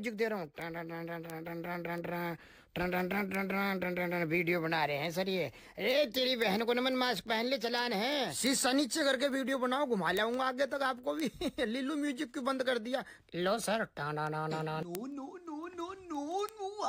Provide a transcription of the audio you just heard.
music दे रहा हूँ video बना रहे हैं सर ये अरे तेरी बहन को नमन मास्क पहन ले चलान है शीशा नीचे करके वीडियो बनाओ घुमा लाऊंगा आगे तक आपको भी लीलू म्यूजिक क्यों बंद कर दिया लो सर टाना no no no no no no